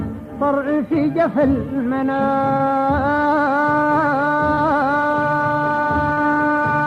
طرع في جفا المنام